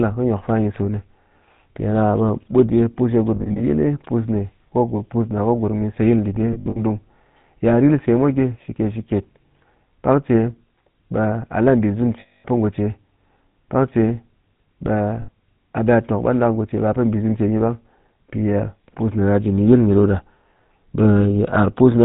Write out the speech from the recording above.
lé kɨne nyok fa nyi son mpiɗáɗaká ɓe ɓut nyi pus ne ye grum ji ndɨn yil pus ne ko grum nyi se yil ndɨde dungdung, yit ar yilse mwa gyi shiketshiket, pakce ɓe a la nbizumce pɨn goce, pakce ɓe a da tok ɓangdak goce ɓe gha pɨn nbizum ce nyi ɓang mpi ye pus ne gha ji ndɨn yil nyi ɗoɗa, ɓe yit'ar pus ne